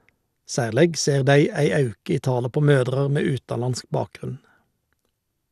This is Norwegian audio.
Særleg ser dei ei auke i talet på mødrer med utanlandsk bakgrunn.